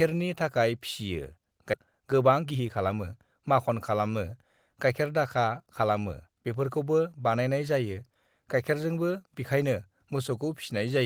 गायखेरनि थाखाय फिसियो uhh गोबां uhh गिहि खालामो माख'न खालामो गायखेर दाखा खालामो बेफोरखौबो बानायनाय जायो गायखेरजोंबो बिखायनो मोसौखौ फिसिनाय